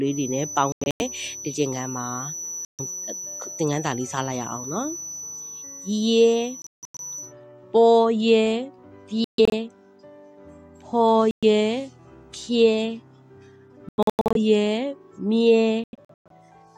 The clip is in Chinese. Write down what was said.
里里那帮呢？你定按嘛？定按咋里啥那样呢？耶，波耶，撇，坡耶，撇，摩耶，咩，